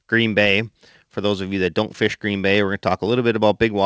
Green Bay. For those of you that don't fish Green Bay, we're going to talk a little bit about big